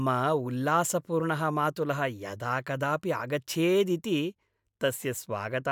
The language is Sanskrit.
उल्लासपूर्णः मातुलः यदा कदापि आगच्छेदिति, तस्य स्वागतार्थं